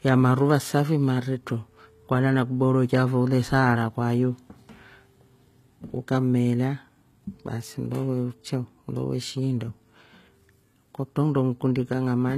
ya maruva safi maritro kwala na kiboro chafo ulesaara kwayu. ukameelya basi ngavee uchya u lo weshiinda, kwakutro nndo ngikundi kang'ama